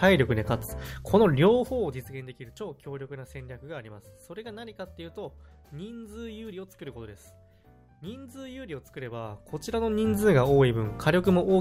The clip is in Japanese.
体力で勝つこの両方を実現できる超強力な戦略がありますそれが何かっていうと人数有利を作ることです人数有利を作れば、こちらの人数が多い分、火力も大